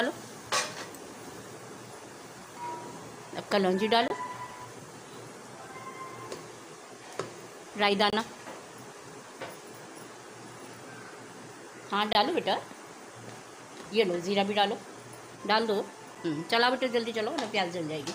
डालो अब कलौजी डालो राई दाना हाँ डालो बेटा ये लो ज़ीरा भी डालो डाल दो हम्म, चला बेटा जल्दी चलो ना प्याज जल जाएगी